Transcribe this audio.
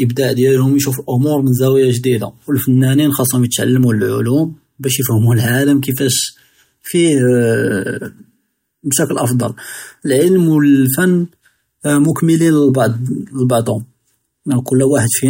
אֶלְאִבְדַاع דִּיַאלְהוּם וְיִשׁוּפוּ אֻמוּר מִן זַוְיָה חֲדִישָׁה, וְאֶלְפַנָּנִין חַאסְּהוּם יִתְעַלְּמוּ אֶלְעֻלּוּם בַּאש יְפַהְמּוּ אֶלְעָלַם כֵּיףָאש פִּיה, אַה אַה אַה אַה בְּשֶׁכְּל טוֹב אַה אַה אֶלְעֵלֶם וְאֶלְפַּן אַה מְכַמְּלִין לְבַּעְד לְבַּעְדְהוּם, אִן כֻּּל וַחַד